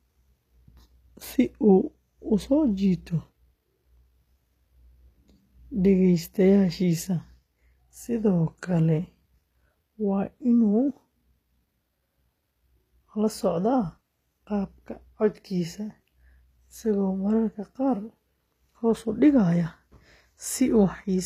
si uu u soo jiito dhegeystayaashiisa, sidoo kale waa inuu la socdaa qaabka codkiisa, isagoo mararka qaar hoos u dhigaya si uu